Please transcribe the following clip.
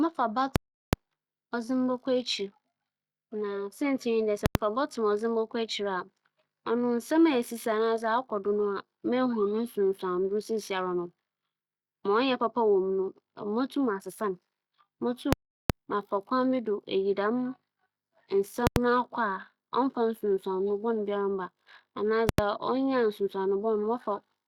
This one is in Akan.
n'anan mu dze, munnhu